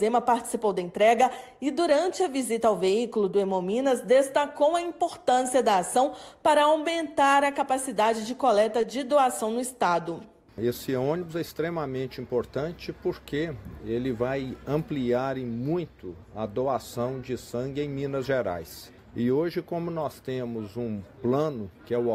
participou da entrega e durante a visita ao veículo do Hemominas destacou a importância da ação para aumentar a capacidade de coleta de doação no estado. Esse ônibus é extremamente importante porque ele vai ampliar em muito a doação de sangue em Minas Gerais. E hoje, como nós temos um plano que é o